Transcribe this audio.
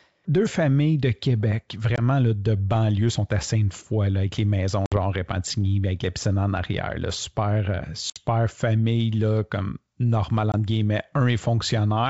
deux familles de Québec, vraiment là, de banlieue, sont à Sainte-Foy, là, avec les maisons genre Repentigny, avec la piscine en arrière. Là, super, euh, super famille, là, comme normal, entre guillemets. Un est fonctionnaire,